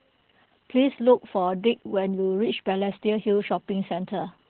please look for Dirk when you reach Balestier Hill Shopping Centre